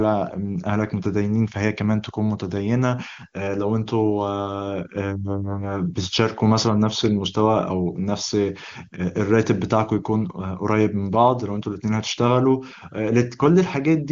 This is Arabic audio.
طالع من أهلك متدينين فهي كمان تكون متدينة آه، لو انتوا آه، آه، بتشاركوا مثلا نفس المستوى او نفس آه، الراتب بتاعكم يكون آه، قريب من بعض لو انتوا الاتنين هتشتغلوا آه، لت- كل الحاجات